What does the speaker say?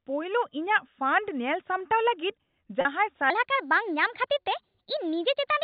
ᱯᱳᱭᱞᱳ ᱤᱧᱟᱹᱜ ᱯᱷᱚᱸᱰ ᱧᱮᱞ ᱥᱟᱢᱴᱟᱣ ᱞᱟᱹᱜᱤᱫ ᱡᱟᱦᱟᱸᱭ ᱥᱟᱞᱦᱟᱠᱟᱨ ᱵᱟᱝ ᱧᱟᱢ ᱠᱷᱟᱹᱛᱤᱨ ᱛᱮ ᱤᱧ ᱱᱤᱡᱮ ᱪᱮᱛᱟᱱ